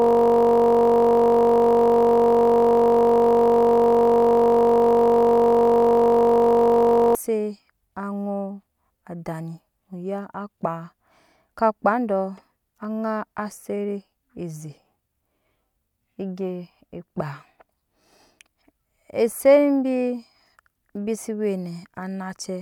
se aŋa adani muya akpa ka kpa dɔaŋa aset eze egye ekpa ezeb bi bi se we na anace